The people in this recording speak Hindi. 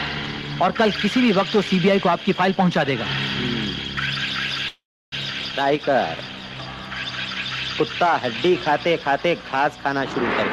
है और कल किसी भी वक्त वो सीबीआई को आपकी फाइल पहुँचा देगा टाइगर कुत्ता हड्डी खाते खाते घास खाना शुरू कर